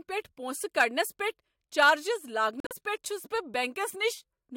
پٮ۪ٹھہٕ پۄنسہٕ کڑنس پٮ۪ٹھ چارجٕز لاگنس پٮ۪ٹھ چُھس بہٕ بینکس نِشہِ